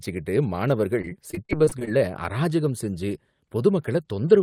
வைச்சுக்கிட்டு மாணவர்கள் சிட்டி பஸ்கள்ல அராஜகம் செஞ்சு, பொதுமக்களை தொந்தரவு